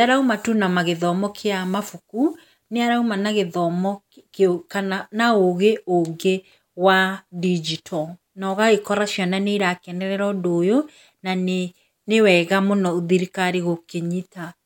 ndaraima tu na magĩthomo kĩa mabuku, nĩ araima na gĩthomo kĩu, kana na ũgĩ ũngĩ wa ndigito, no ũgagĩkora ciana nĩ irakenerera ũndũ ũyũ, na nĩ nĩ wega mũno thirikari gũkĩnyita